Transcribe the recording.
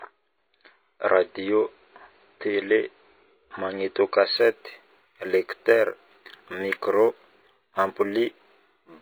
Radiô, tele, magnetôkasety, lectera, micro, ampli,